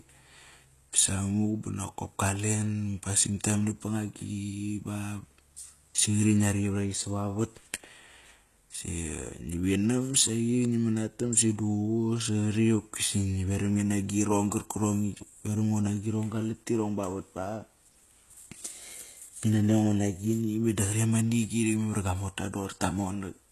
ba samuk ban nokop kalen, pasim time nap banagi ba bisi qari ngia rir varaqi savavat. Si ngi vinam saqi ngi manatam si duququs si qari veram nge na girong karkarong varango na girong gua latirong ba rat ba si nani ango na gini.